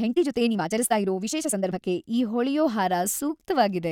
ಹೆಂಡ್ತಿ ಜೊತೆ ನೀವ್ ಆಚರಿಸ್ತಾ ಇರೋ ವಿಶೇಷ ಸಂದರ್ಭಕ್ಕೆ ಈ ಹೊಳೆಯೋ ಹಾರ ಸೂಕ್ತವಾಗಿದೆ.